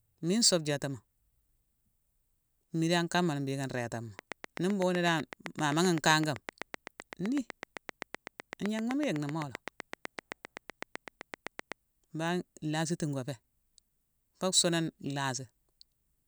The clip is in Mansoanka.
Mine nsubjatimo; mmidane kama la mbhiiké nréétamo. Nii mbhughune dan ma manghé nkan gama, nii! Gnanghma mu yick ni, mo lo. Mbangh nlaasiti ngo fé; foo suunone nlhaasi.